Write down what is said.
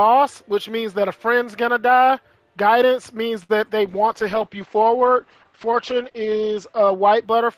loss, which means that a friend's gonna die. Guidance means that they want to help you forward. Fortune is a white